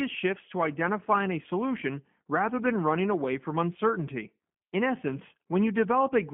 shifts to identifying a solution rather than running away from uncertainty. In essence, when you develop a